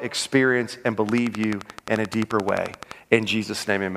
experience, and believe you in a deeper way. In Jesus' name, amen.